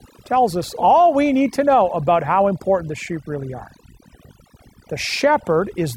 tells us all we need to know about how important the sheep really are. The shepherd is